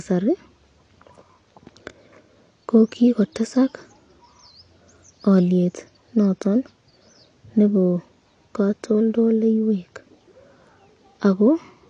kasari ko kikotesak oliet noton nebo katoltoleiwek ako